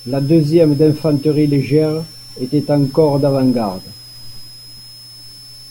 La deuxième d'infanterie légère était encore d'avant-garde.